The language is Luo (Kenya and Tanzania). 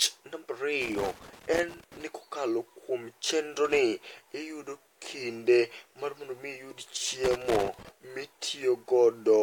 nambariyo, en ni kokalo kuom chendroni, iyudo kinde mar mondomi iyud chiemo mitiyogodo